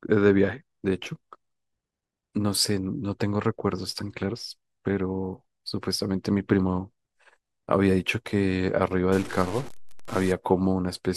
eh, de viaje, de hecho. No sé, no tengo recuerdos tan claros, pero supuestamente mi primo había dicho que arriba del carro había como una especie